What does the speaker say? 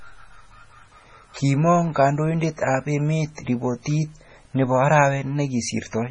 Kiimong kandoindet ab ememt ripotit noto arawet ne kisirtoi